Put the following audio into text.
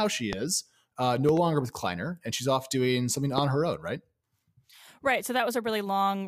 she is uh, no longer with Kleiner, and she's off doing something on her own, right? Right. So that was a really long-winded